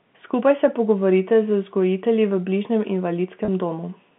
Skupaj se pogovorite z vzgojitelji v bližnjem invalidskem domu.